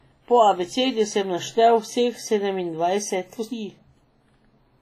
Po abecedi sem naštel vseh sedemindvajset kosti.